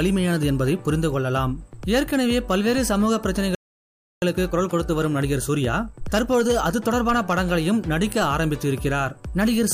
வலிமையானது என்பதை புரிந்து கொள்ளலாம் ஏற்கனவே பல்வேறு சமூக பிரச்சனைகளுக்கு குரல் கொடுத்து வரும் நடிகர் சூர்யா தற்போது அது தொடர்பான படங்களையும் நடிக்க ஆரம்பித்து இருக்கிறார் நடிகர்